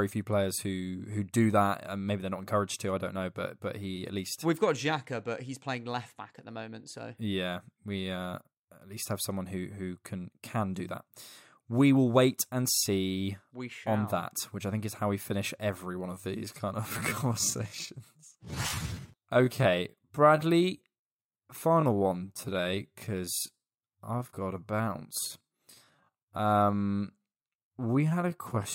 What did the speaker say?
few players who who do that, and maybe they're not encouraged to. I don't know, but but he at least we've got Xhaka, but he's playing left back at the moment. So yeah, we uh, at least have someone who who can can do that. We will wait and see on that, which I think is how we finish every one of these kind of conversations. okay, Bradley, final one today because I've got a bounce. Um, we had a